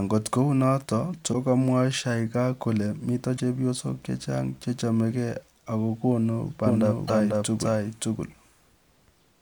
Angook kouunootok, tokoomwaae Shaykaa kolee mitoo chepyoosook chechaang' chechamegeei, akogoonu baanda ap tai tugul